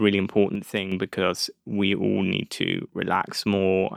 really important thing because we all need to relax more